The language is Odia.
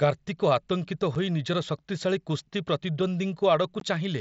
କାର୍ତ୍ତିକ ଆତଙ୍କିତ ହୋଇ ନିଜର ଶକ୍ତିଶାଳୀ କୁସ୍ତି ପ୍ରତିଦ୍ୱନ୍ଦ୍ୱୀଙ୍କ ଆଡ଼କୁ ଚାହିଁଲେ।